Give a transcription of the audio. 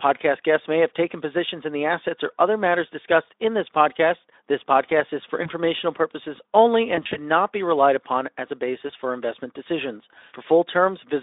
Podcast guests may have taken positions in the assets or other matters discussed in this podcast. This podcast is for informational purposes only and should not be relied upon as a basis for investment decisions. For full terms, visit